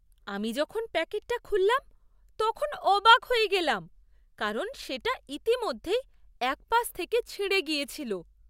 আমি যখন প্যাকেটটা খুললাম তখন অবাক হয়ে গেলাম কারণ সেটা ইতিমধ্যেই এক পাশ থেকে ছিঁড়ে গিয়েছিল!